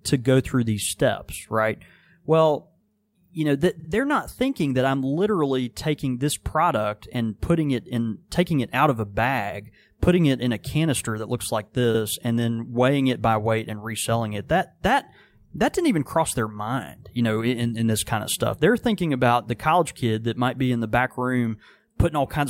to go through these steps, right? Well, you know, th- they're not thinking that I'm literally taking this product and putting it in, taking it out of a bag, putting it in a canister that looks like this, and then weighing it by weight and reselling it. That that that didn't even cross their mind, you know, in, in this kind of stuff. They're thinking about the college kid that might be in the back room putting all kinds